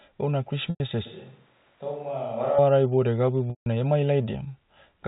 houna christmas ese, tauma varavara iboudai gabu ibounai emai laidiam,